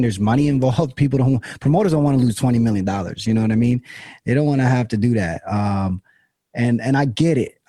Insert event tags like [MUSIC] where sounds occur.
there's money [LAUGHS] involved. People don't promoters don't want to lose twenty million dollars. You know what I mean? They don't want to have to do that. Um, and and i get it